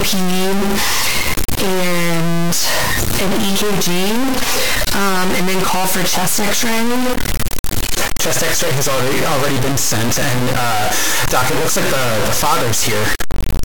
BMP and an EKG um, and then call for chest x-ray chest x-ray has already already been sent and uh, doc it looks like the the father's here